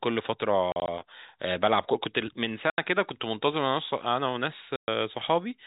كل فتره آه، بلعب كو- كنت من سنه كده كنت منتظم انا وص- انا وناس آه، صحابي